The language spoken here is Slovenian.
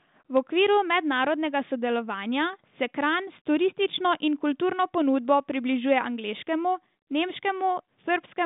V okviru mednarodnega sodelovanja se Kranj s turistično in kulturno ponudbo približuje angleškemu, nemškemu, srbskemu,